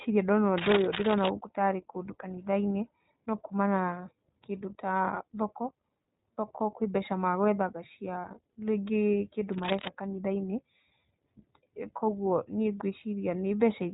ndeciria ndona ũndũ ũyũ ndĩrona gũkũ tarĩ kũndũ kanitha-inĩ, no kuma na kĩndũ ta thoko, thoko kwĩ mbeca megwethaga cia rĩngĩ kĩndũ mareka kanitha-inĩ, kuũguo niĩ ngwiciria nĩ mbeca